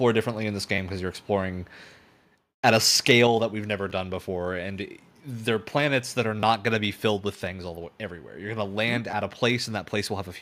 differently in this game because you're exploring at a scale that we've never done before, and they're planets that are not going to be filled with things all the way everywhere. You're going to land at a place, and that place will have a few